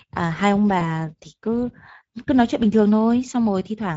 à, hai ông bà thì cứ cứ nói chuyện bình thường thôi, xong rồi thi thoảng